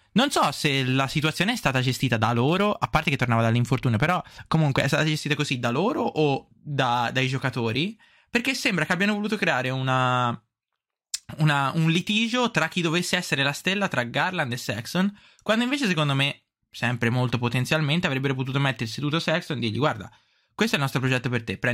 non so se la situazione è stata gestita da loro, a parte che tornava dall'infortunio, però comunque è stata gestita così da loro o da, dai giocatori, perché sembra che abbiano voluto creare una, una, un litigio tra chi dovesse essere la stella tra Garland e Saxon, quando invece secondo me, sempre molto potenzialmente, avrebbero potuto mettere seduto Saxon e dirgli guarda, questo è il nostro progetto per te, prendi